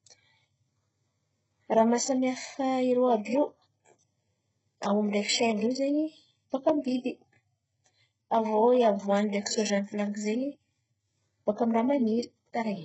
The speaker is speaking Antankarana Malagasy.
Mahasamihafa ronono àby io, aomby ndraiky shevra io zen̈y boakà amy ny biby. Avô avoan ndraiky soja nivolan̈iko zen̈y boakà amy ny raha maniry, karà in̈y.